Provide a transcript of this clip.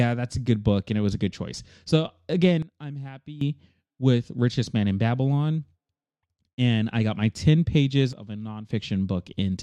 yeah, that's a good book and it was a good choice. So again, I'm happy with Richest Man in Babylon. And I got my 10 pages of a nonfiction book in